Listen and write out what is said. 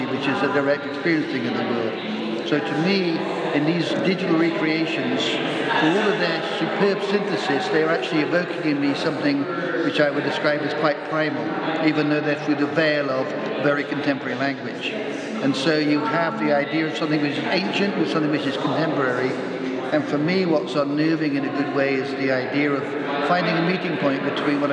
which is a direct experiencing of the world. So to me, in these digital recreations, for all of their superb synthesis, they're actually evoking in me something which I would describe as quite primal, even though they're through the veil of very contemporary language. And so you have the idea of something which is ancient with something which is contemporary, and for me, what's unnerving in a good way is the idea of finding a meeting point between what